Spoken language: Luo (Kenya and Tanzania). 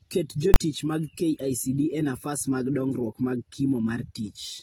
Ket jotich mag KICD e nafas mag dongruok mag kimo mar tich